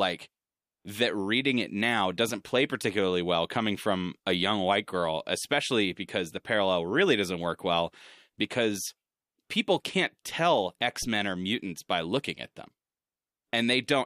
like, that reading it now doesn't play particularly well coming from a young white girl, especially because the parallel really doesn't work well because people can't tell X-Men are mutants by looking at them. And they don't